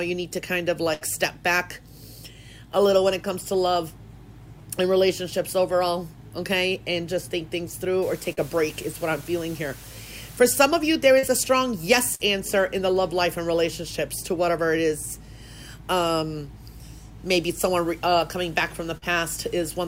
you need to kind of like step back a little when it comes to love and relationships overall. Okay, and just think things through or take a break is what I'm feeling here. For some of you, there is a strong yes answer in the love life and relationships to whatever it is. Um, maybe someone uh, coming back from the past is one